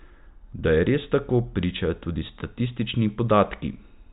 Da je res tako, pričajo tudi statistični podatki.